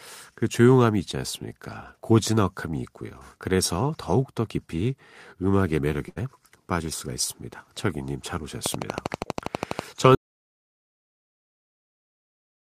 그 조용함이 있지 않습니까? 고즈넉함이 있고요. 그래서 더욱더 깊이 음악의 매력에 빠질 수가 있습니다. 철기님 잘 오셨습니다.